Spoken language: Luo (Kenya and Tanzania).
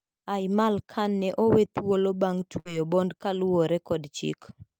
Aimal khan ne owe thuolo bang tweyo bond kaluwore kod chik.